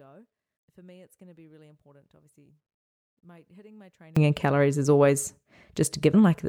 go. For me, it's going to be really important. Obviously, my hitting my training and calories is always just a given. Like,